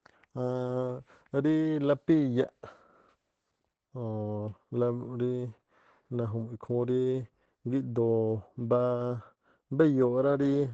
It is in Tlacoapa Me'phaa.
Aaan rí lápí iyaꞌ o̱ laa, rí na̱ju̱mu̱ꞌ ikhúún rí gíꞌdoo mbáá mbá iyooꞌ rá rí